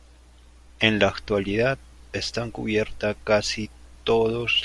En la actualidad, están cubiertas casi todos